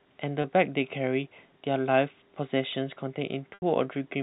and the bag they carry their life possessions contain in two or three grimy